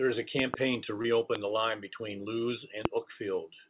There is a campaign to reopen the line between Lewes and Uckfield.